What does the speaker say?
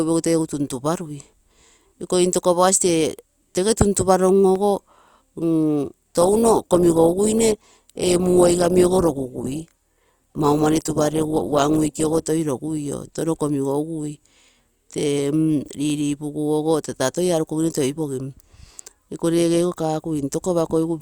toi egu tuntuparui, iko intoko apagasi tee tee tuntuparom ogo touno. Touno komigouguine, ee muu oigami ogo rogugui, maumani tuparegu one wee ogo rogugui, tono komigougu tee riripugu ogo tata toi arukogino toipogim iko reege iko kaaku into apakogigu